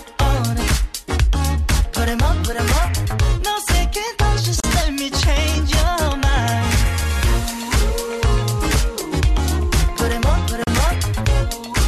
all on it Put him up, put him up No second thoughts, just let me change your mind Put him up, put up